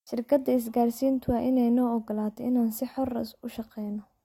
Shirkadda isgaarsiintu waa inay noo ogolaato inaan si xor ah u shaqayno.